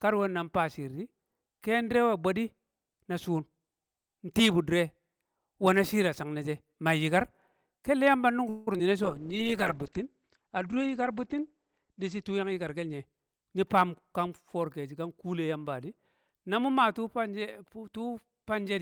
ka duwe nan faa shiir de, ken dire we diwe de na shaan, nti ba dire, nwe na shii a shang ne she, man yikar. Kelle yamba nnungur nyine so nyi yikar buttin, a dure yikar buttin, dishi tuu yang yikar kel nye nyi faam foor keshi kan kuule yamba di. Na mu maa tuu fanshe tu- tu fanshe